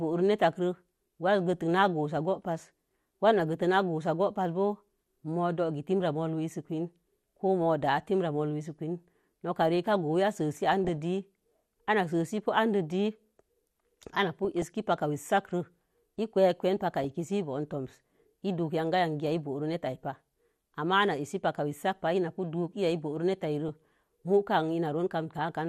bo̱o̱ron na təkə. waisə bootə go̱o̱sa̱ go̱o̱pasa. Waiz na getəna go̱o̱sa go̱o̱ba'a bon mo̱o̱ dogun rera moii wisəwin ko mo̱o̱ da'a tinramoi wisin wina̱. nok rekə a’ sə'si mon de diyen ana sa'sikə mo̱o̱ dədin. Ama pi ě ki paka wesakə ikəi kwin siiton tonsakə ii dowayan ya bo̱o̱ron natən pa'a. Ama ana asipa paka wesəpakə. I dowre iya'a i bo̱o̱ren neta'a. mukan an kakan.